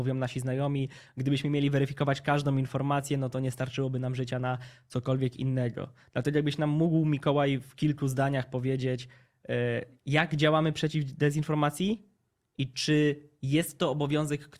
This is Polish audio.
mówią nasi znajomi. Gdybyśmy mieli weryfikować każdą informację, no to nie starczyłoby nam życia na cokolwiek innego. Dlatego jakbyś nam mógł, Mikołaj, w kilku zdaniach powiedzieć, jak działamy przeciw dezinformacji i czy jest to obowiązek,